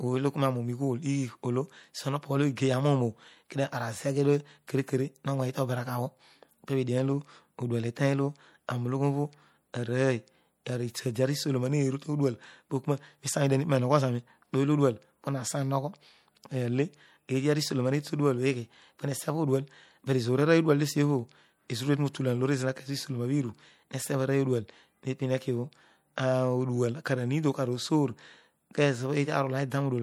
poghol igeny omuum oblo kedio ana ezagh olo adike kere nowein to boma kabh krue die ghe odual itany olo arol uloylo ra tochia idiarussian pe wyho zarol ooy olodual pa nosa olayho